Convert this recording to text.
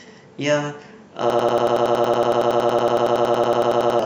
ya uh